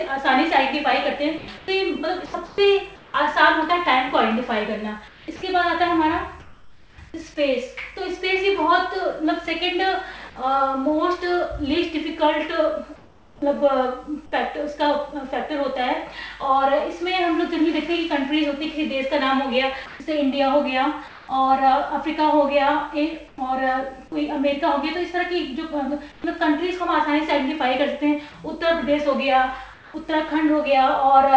से आसानी से आइडेंटिफाई करते हैं तो ये मतलब सबसे आसान होता है टाइम को मॉडिफाई करना इसके बाद आता है हमारा स्पेस तो स्पेस भी बहुत मतलब सेकेंड मोस्ट लीस्ट डिफिकल्ट मतलब फैक्टर उसका फैक्टर होता है और इसमें हम लोग जनरली देखते हैं कि कंट्रीज होती है किसी देश का नाम हो गया जैसे इंडिया हो गया और अफ्रीका हो गया ए, और कोई अमेरिका हो गया तो इस तरह की जो मतलब कंट्रीज को हम आसानी से आइडेंटिफाई कर सकते हैं उत्तर प्रदेश हो गया उत्तराखंड हो गया और